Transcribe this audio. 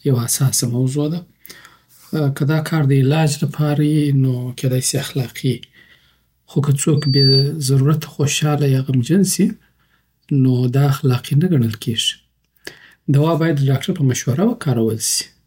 یوه حساسه موضوع ده. که دا کار د علاج لپاره وي، نو کیدای شي اخلاقي وي. خو که څوک بې ضرورته خوشاله یا غمجنه سی، نو دا اخلاقي نه ګڼل کېږي. دوا باید د ډاکټر په مشوره وکارول شي.